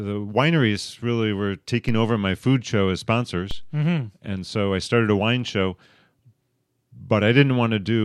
the wineries really were taking over my food show as sponsors, mm-hmm. and so I started a wine show. But I didn't want to do